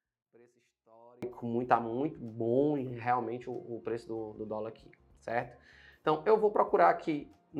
preço histórico, muito, tá muito bom realmente o, o preço do, do, dólar aqui, certo? Então eu vou procurar aqui